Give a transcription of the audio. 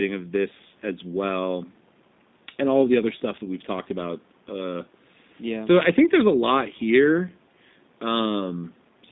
of this as well, and all the other stuff that we've talked about. Uh, yeah. So I think there's a lot here. Um,